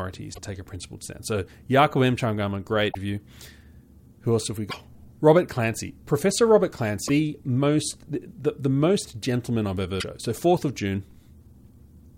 minorities take a principled stand. So Yaakov M. Changama, great, interview. Who else have we Oh, Robert Clancy. Professor Robert Clancy the most the, the, the most gentleman I've ever show. So 4th of June,